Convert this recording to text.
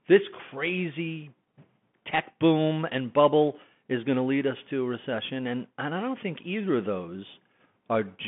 this crazy tech boom and bubble is going to lead us to a recession and, and i don't think either of those are